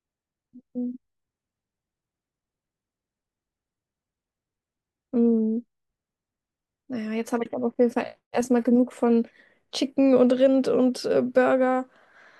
Mhm. Naja, jetzt habe ich aber auf jeden Fall erstmal genug von Chicken und Rind und äh, Burger.